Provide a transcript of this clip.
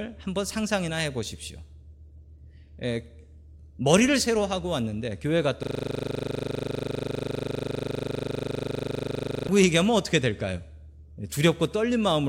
한번 상상이나 해 보십시오. 예, 머리를 새로 하고 왔는데 교회 갔더니 얘기하면 어떻게 될까요? 예, 두렵고 떨린 마음으로